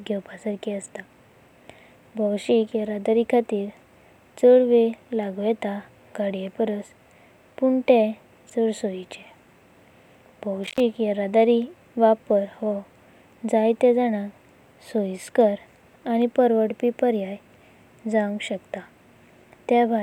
घेवपसरकी असता। भोषिक येरदारिखातीर चढ वेळ लागु येता गाड्येपारस पण ते चढ सोयिचेण। भोषिक येरदारी वापरा हो जातेय जनका सोयसाकर आनी परवाड़पी परयाय जावंक शकता। ते